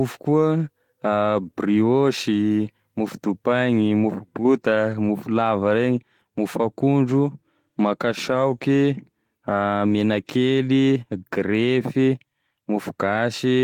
koa: briôsy, mofo dipaigny mofo bota mofo lava regny, mofo akondro, makasaoky, menakelt, grefy, mofogasy,